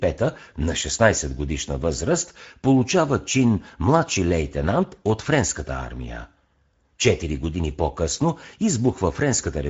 на 16 годишна възраст, получава чин младши лейтенант от френската армия. Четири години по-късно избухва Френската